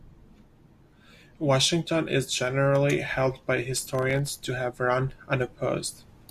Washington is generally held by historians to have run unopposed.